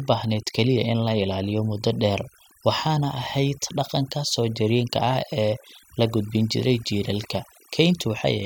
baahnayd kaliya in la ilaaliyo muddo dheer, waxaana ahayd dhaqanka soo jireenka ah ee la gudbin jiray jiilalka. Keyntu waxay